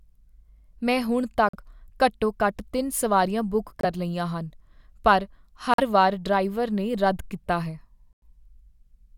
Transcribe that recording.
ਮੈਂ ਹੁਣ ਤੱਕ ਘੱਟੋ ਘੱਟ ਤਿੰਨ ਸਵਾਰੀਆਂ ਬੁੱਕ ਕਰ ਲਈਆਂ ਹਨ, ਪਰ ਹਰ ਵਾਰ ਡਰਾਈਵਰ ਨੇ ਰੱਦ ਕੀਤਾ ਹੈ